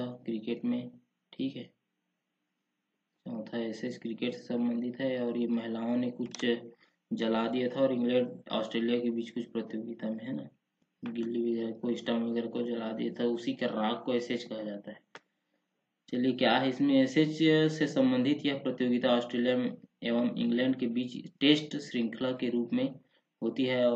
था क्रिकेट में ठीक है चौथा ऐसे क्रिकेट से संबंधित है और ये महिलाओं ने कुछ जला दिया था और इंग्लैंड ऑस्ट्रेलिया के बीच कुछ प्रतियोगिता में है ना गिल्ली वगैरह को स्टम वगैरह को जला दिया था उसी के राग को एस कहा जाता है चलिए क्या है इसमें एस से संबंधित यह प्रतियोगिता ऑस्ट्रेलिया एवं इंग्लैंड के बीच टेस्ट श्रृंखला के रूप में होती है